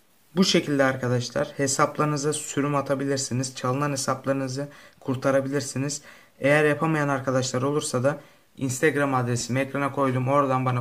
Bu şekilde arkadaşlar hesaplarınıza sürüm atabilirsiniz. Çalınan hesaplarınızı kurtarabilirsiniz. Eğer yapamayan arkadaşlar olursa da Instagram adresimi ekrana koydum. Oradan bana